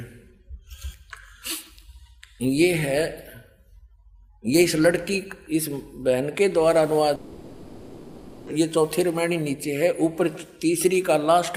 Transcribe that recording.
ये है ये इस लड़की इस बहन के द्वारा अनुवाद ये चौथी रामायणी नीचे है ऊपर तीसरी का लास्ट